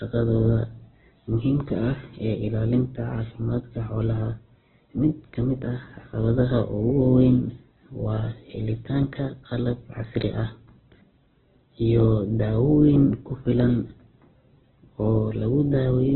shaqadooda muhiimka ah ee ilaalinta caafimaadka xoolaha. Mid ka mid ah caqabadaha ugu waa weyn waa helitaanka qalab casri ah iyo dawooyin ku filan oo lagu daaweeyo